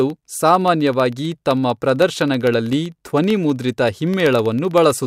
ಸಾಮಾನ್ಯವಾಗಿ ತಮ್ಮ ಪ್ರದರ್ಶನಗಳಲ್ಲಿ ಧ್ವನಿಮುದ್ರಿತ ಹಿಮ್ಮೇಳವನ್ನು